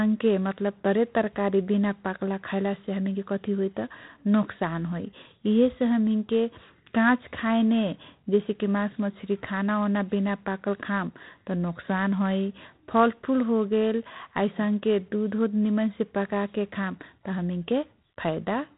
औसनके मतलब तरे तरकारी विना पाकल खएला हमीन के कथी होइता त नोक्सान होइ यिहे से हमीनके काच खाएने जैसे कि मास मछरी, खाना वना बिना पाकल खाम नोक्सान होइ । फलपूल होगेल आ ऐसनके दुधउध होगेल निमन से पक्काके खाम त हमीनके फाइदा